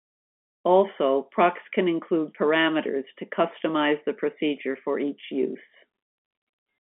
Also, procs can include "parameters" to customize the procedure for each use.